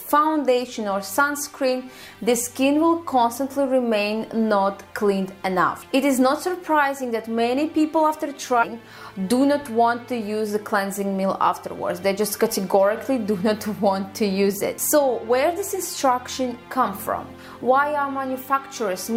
foundation or sunscreen. The skin will constantly remain not cleaned enough. It is not surprising that many people after trying do not want to use the cleansing milk afterwards. They just categorically do not want to use it. So where does instruction come from? Why are manufacturers